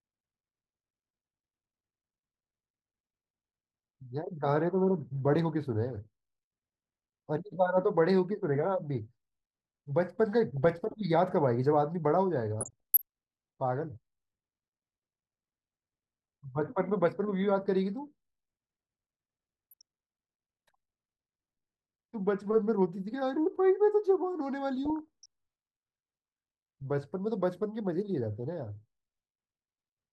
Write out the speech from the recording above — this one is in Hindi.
यार गाने तो मैंने बड़े होके सुने हैं और ये गाना तो बड़े होके सुनेगा आप भी बचपन का बचपन की याद कब आएगी जब आदमी बड़ा हो जाएगा पागल बचपन में बचपन में भी बात करेगी तू तू बचपन में रोती थी कि अरे भाई मैं तो जवान होने वाली हूँ बचपन में तो बचपन के मजे लिए जाते हैं ना यार